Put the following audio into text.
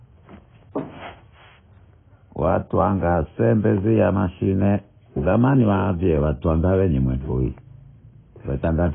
watwangasembezie mashine zamani wambiewatwanga wenyew watuwi watwanga